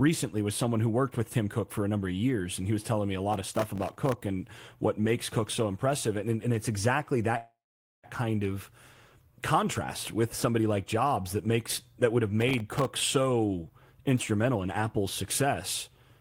recently with someone who worked with Tim Cook for a number of years, and he was telling me a lot of stuff about Cook and what makes Cook so impressive, and and it's exactly that kind of contrast with somebody like Jobs that makes that would have made Cook so instrumental in Apple's success